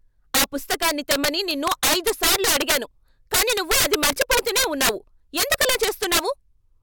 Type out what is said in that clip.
ఆ పుస్తకాన్ని తెమ్మని నిన్ను ఐదుసార్లు అడిగాను, కానీ నువ్వు అది మరచిపోతూనే ఉన్నావు, ఎందుకిలా చేస్తున్నావు?